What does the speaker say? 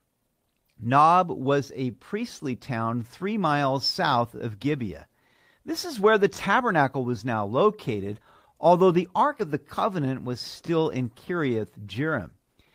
Nob was a priestly town three miles south of Gibeah. This is where the tabernacle was now located, although the Ark of the Covenant was still in Kiriath Jearim.